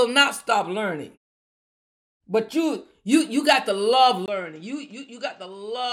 not stop learning. But you you you got to love learning. You you you got to love